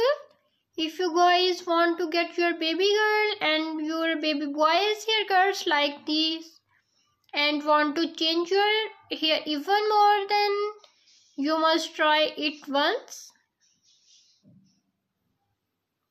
If you guys want to get your baby girl and your baby boy's haircuts like these and want to change your hair even more then you must try it once